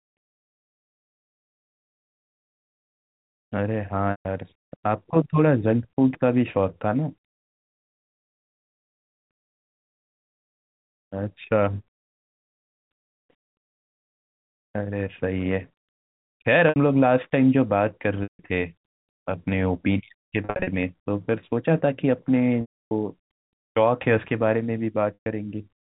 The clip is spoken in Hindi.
अरे हाँ यार आपको थोड़ा जंक फूड का भी शौक था ना अच्छा अरे सही है खैर हम लोग लास्ट टाइम जो बात कर रहे थे अपने ओपिनियन के बारे में तो फिर सोचा था कि अपने शौक है उसके बारे में भी बात करेंगे